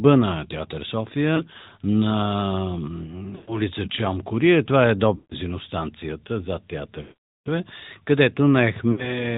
на Театър София, на улица Чам е. Това е до бензиностанцията, зад театъра, където наехме